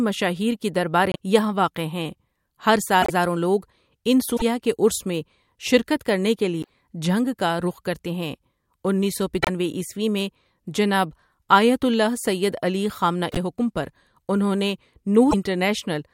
مشاہیر کی درباریں یہاں واقع ہیں ہر سال ہزاروں لوگ ان صوفیاء کے عرس میں شرکت کرنے کے لیے جھنگ کا رُخ کرتے ہیں انیس سو پچانوے عیسوی میں جناب آیۃ اللہ سید علی خامنہ کے حکم پر انہوں نے نور انٹر نیشنل